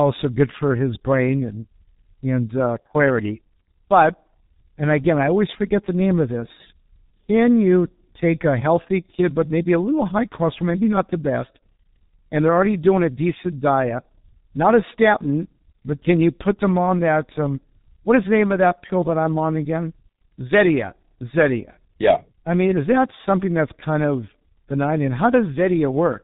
also good for his brain and, and uh, clarity. But, and again, I always forget the name of this. Can you take a healthy kid, but maybe a little high cholesterol, maybe not the best, and they're already doing a decent diet, not a statin, but can you put them on that? Um, what is the name of that pill that I'm on again? Zetia. Zetia. Yeah. I mean, is that something that's kind of benign? And how does Zetia work?